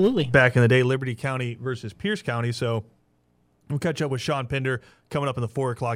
Back in the day, Liberty County versus Pierce County. So we'll catch up with Sean Pender coming up in the four o'clock